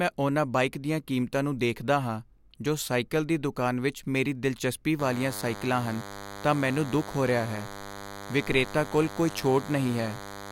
ਮੈਂ ਉਹਨਾਂ ਬਾਈਕ ਦੀਆਂ ਕੀਮਤਾਂ ਨੂੰ ਦੇਖਦਾ ਹਾਂ ਜੋ ਸਾਈਕਲ ਦੀ ਦੁਕਾਨ ਵਿੱਚ ਮੇਰੀ ਦਿਲਚਸਪੀ ਵਾਲੀਆਂ ਸਾਈਕਲਾਂ ਹਨ ਤਾਂ ਮੈਨੂੰ ਦੁੱਖ ਹੋ ਰਿਹਾ ਹੈ। ਵਿਕਰੇਤਾ ਕੋਲ ਕੋਈ ਛੋਟ ਨਹੀਂ ਹੈ।